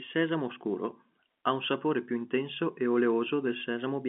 sesamo scuro ha un sapore più intenso e oleoso del sesamo